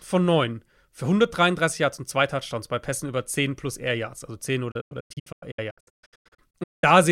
von 9 für 133 Yards und zwei Touchdowns bei Pässen über 10 plus Air Yards, also 10 oder, oder tiefer Air Yards. Und da